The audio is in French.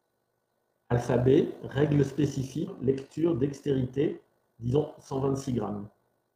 Alphabet, règles spécifiques, lecture, dextérité. .. disons cent vingt-six grammes.